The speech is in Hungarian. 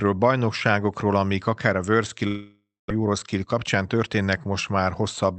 bajnokságokról, amik akár a Wörskill, Euroskill kapcsán történnek most már hosszabb